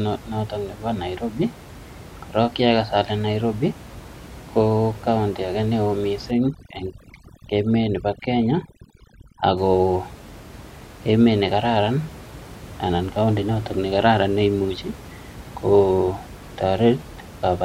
noto nebo Nairobi korok kiakas ale Nairobi ko county ake neo oo mising' eng' emet nebo Kenya ako emet nekararan anan county noto nekararan neimuchi kotoret